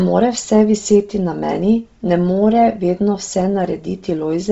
more vse viseti na meni, ne more vedno vse narediti Lojze,